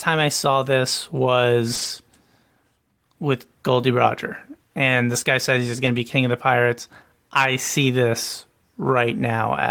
time I saw this was with Gol D. Roger. And this guy says he's going to be king of the pirates. I see this right now